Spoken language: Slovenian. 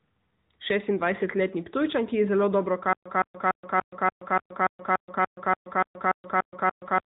Šestindvajsetletni Ptujčanki zelo dobro